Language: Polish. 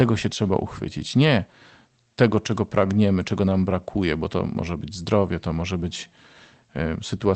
Tego się trzeba uchwycić. Nie, tego, czego pragniemy, czego nam brakuje, bo to może być zdrowie, to może być e, sytuacja